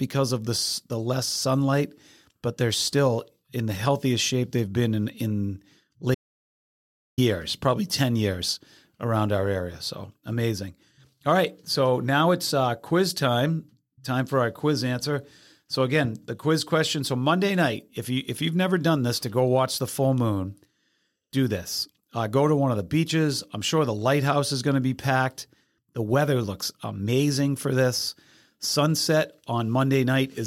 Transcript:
because of the the less sunlight, but they're still in the healthiest shape they've been in in late years, probably 10 years around our area. So amazing. All right. So now it's uh, quiz time, time for our quiz answer. So again, the quiz question. So Monday night, if you if you've never done this, to go watch the full moon, do this. Uh, go to one of the beaches. I'm sure the lighthouse is going to be packed. The weather looks amazing for this. Sunset on Monday night is